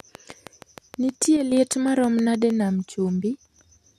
Nitie liet marom nade nam chumbi